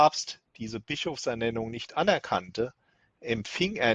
Papst diese Bischofsernennung nicht anerkannte, empfing er